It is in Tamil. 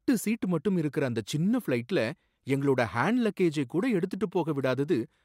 எட்டு சீட் மட்டும் இருக்குற அந்த சின்ன ஃப்ளைட்ல எங்களோட ஹேன்டு லக்கேஜை கூட எடுத்துட்டு போக விடாதது